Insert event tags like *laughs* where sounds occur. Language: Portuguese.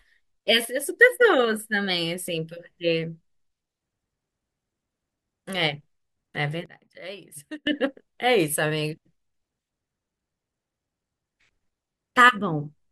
essas pessoas também, assim, porque. É, é verdade. É isso. *laughs* É isso, amigo. Tá bom,